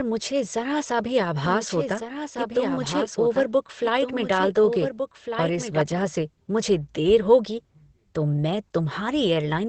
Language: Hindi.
मुझे ज़रा सा भी आभास होता कि तुम मुझे ओवरबुक फ्लाइट में डाल दोगे और इस वजह से मुझे देर होगी, तो मैं तुम्हारी एयरलाइन